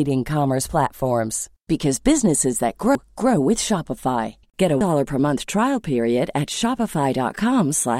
leading commerce platforms because businesses that grow grow with Shopify. Get a $1 per month trial period at shopify.com/work.